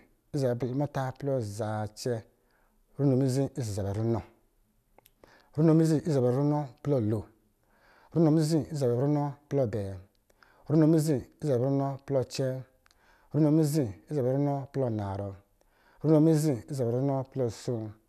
ɔsɔ̄ zabɛ muta plɔ zacɛ, runo mizi ɔsɔ̄ zabɛ runɔ, runo mizi ɔsɔ̄ zabɛ runɔ plɔ lon, runo mizi ɔsɔ̄ zabɛ runɔ plɔ abɛɛ, runo mizi ɔsɔ̄ zabɛ runɔ plɔ acɛɛ, runo mizi ɔsɔ̄ zabɛ runɔ plɔ anarɔ, runo mizi ɔsɔ̄ zabɛ runɔ plɔ aspp